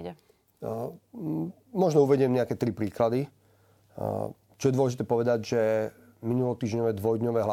nejde? Uh, možno uvediem nejaké tri príklady. Uh, čo je dôležité povedať, že minulotýždňové dvojdňové